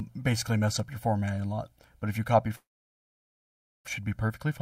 basically mess up your formatting a lot. But if you copy should be perfectly